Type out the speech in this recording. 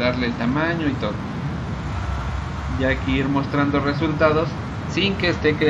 darle el tamaño y todo. Ya aquí ir mostrando resultados sin que esté